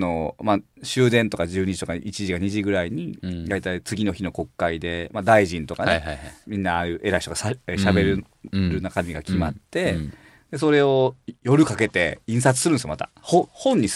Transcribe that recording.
の、まあ、終電とか12時とか1時か2時ぐらいに、大体次の日の国会で、まあ、大臣とかね、みんなああいう偉い人がしゃべる,、中身が決まって、でそれを夜かけて印刷するんですよまた本にす